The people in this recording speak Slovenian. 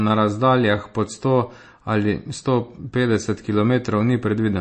na razdaljah pod sto ali sto petdeset kilometrov ni predvideno.